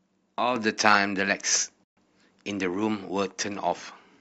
all the time the lights in the room were turned off